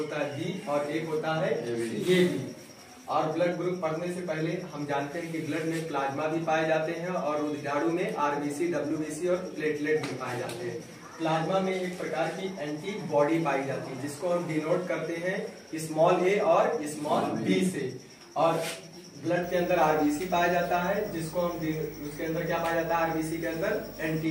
होता है बी और एक होता है ये बी और ब्लड ग्रुप पढ़ने से पहले हम जानते हैं कि ब्लड में प्लाज्मा भी पाए जाते हैं और रुधिराणु में आरबीसी डब्ल्यूबीसी और प्लेटलेट भी पाए जाते हैं प्लाज्मा में एक प्रकार की एंटीबॉडी पाई जाती है जिसको हम डिनोट करते हैं स्मॉल ए और स्मॉल बी से और ब्लड के अंदर आरबीसी पाया जाता है जिसको हम उसके अंदर क्या पाया जाता है आरबीसी के अंदर